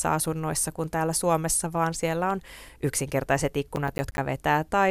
asunnoissa kuin täällä Suomessa, vaan siellä on yksinkertaiset ikkunat, jotka vetää, tai